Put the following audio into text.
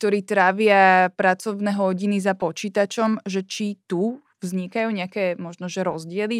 ktorí trávia pracovné hodiny za počítačom, že či tu vznikajú nejaké možno, že rozdiely,